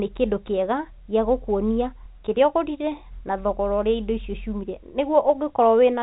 nĩ kĩndũ kĩega gĩa gũkuonia kĩrĩa ũgũrire na thogora ũrĩa indo icio ciumire. Nĩguo ũngĩkorũo wĩ na